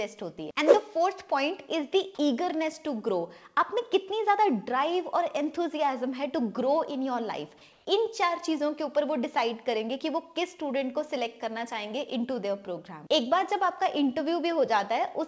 test होती है and the fourth point is the eagerness to grow आप में कितनी ज्यादा ड्राइव और एंथुजियाजम है to grow in your life इन चार चीजों के ऊपर वो डिसाइड करेंगे कि वो किस स्टूडेंट को सिलेक्ट करना चाहेंगे इन टू देअर प्रोग्राम एक बार जब आपका इंटरव्यू भी हो जाता है